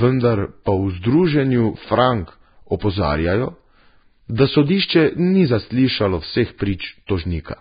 Vendar pa v Združenju Frank opozarjajo, da sodišče ni zaslišalo vseh prič tožnika.